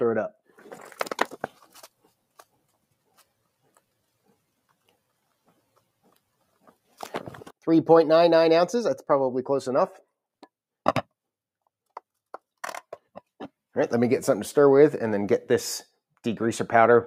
stirred up. 3.99 ounces, that's probably close enough. All right, let me get something to stir with and then get this degreaser powder